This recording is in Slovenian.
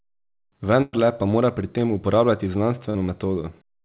Vendarle pa mora pri tem uporabljati znanstveno metodo.